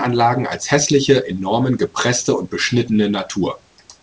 Gartenanlagen als hässliche, in Normen gepresste und beschnittene Natur.